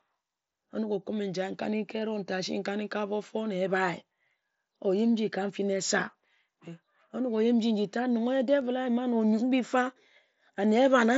onok okume njia nkani-ka ehron ta asi nkani-ka bofor na ebhi, oyim nji ka nfin esa. Onok oyim nji nji-tat nong devil ayima nor onyuk mbi fa, ane ehban